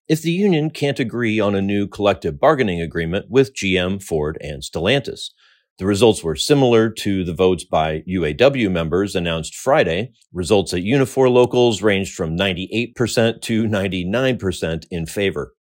if the union can't agree on a new collective bargaining agreement with GM, Ford, and Stellantis. The results were similar to the votes by UAW members announced Friday. Results at Unifor locals ranged from 98% to 99% in favor.